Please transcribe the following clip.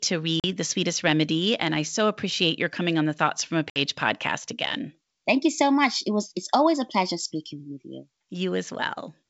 to read The Sweetest Remedy. And I so appreciate your coming on the Thoughts from a Page podcast again. Thank you so much. It was it's always a pleasure speaking with you. You as well.